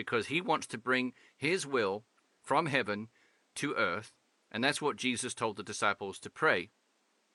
Because He wants to bring His will from heaven to earth. And that's what Jesus told the disciples to pray